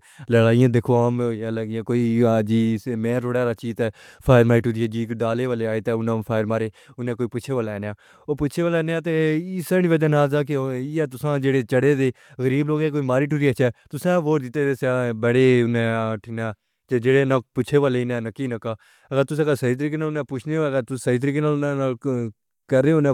لڑائیاں دیکھو میں کوئی آج سی ہے۔ میئر وڈ اعلیٰ فائرنگ کر دی جب دھالے والے آئے تو انہوں نے فائر مارے اور کچھ بولا ہے نہ وہ پچھے والے نے ایسی وجہ نہیں کہ تسلی دے چڑھے غریب لوگ ہیں، کوئی ماری جاتی ہے تو سب کو ووٹ دیتے تھے بڑے نہ تینہ جے پھر وہ نہ کی نہ کا تو ساہیڈ کینال پوچھنا تو ساہیڈ کینال نال کا